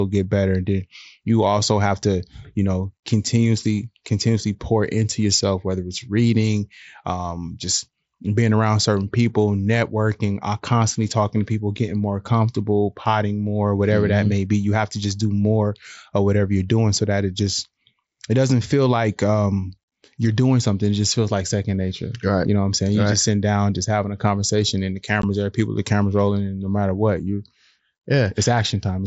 get better. And then you also have to, you know, continuously, continuously pour into yourself, whether it's reading, um, just being around certain people, networking, are uh, constantly talking to people, getting more comfortable, potting more, whatever mm-hmm. that may be. You have to just do more of whatever you're doing so that it just it doesn't feel like um you're doing something. It just feels like second nature. Right. You know what I'm saying? You're right. just sitting down, just having a conversation and the cameras there, people the cameras rolling and no matter what, you Yeah. It's action time. It's